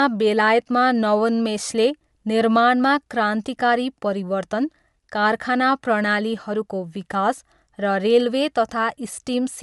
बेलायतमा नवोन्मेषले निर्माणमा क्रान्तिकारी परिवर्तन, कारखाना प्रणालीहरूको विकास, र रेलवे तथा